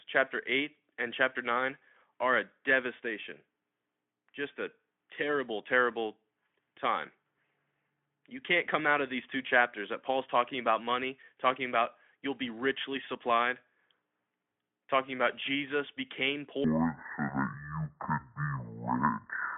chapter 8 and chapter 9 are a devastation. Just a terrible, terrible time. You can't come out of these two chapters that Paul's talking about money, talking about you'll be richly supplied, talking about Jesus became poor so that you could be rich.